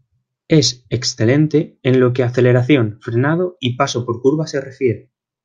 Es excelente en lo que a aceleración, frenado y paso por curva se refiere.